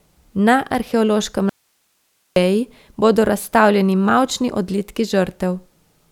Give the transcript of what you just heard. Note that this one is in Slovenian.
Na arheološkem Pompeji bodo razstavljeni mavčni odlitki žrtev.